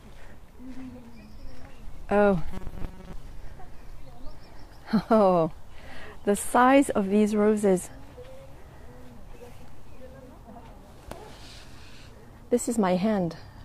the size of these roses. This is my hand.